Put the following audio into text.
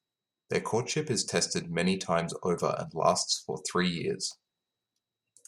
Their courtship is tested many times over and lasts for three years.